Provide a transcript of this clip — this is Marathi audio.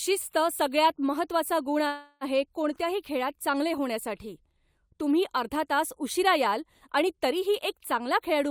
शिस्त सगळ्यात महत्त्वाचा गुण आहे कोणत्याही खेळात चांगले होण्यासाठी. तुम्ही अर्धा तास उशीरा याल आणि तरीही एक चांगला खेळाडू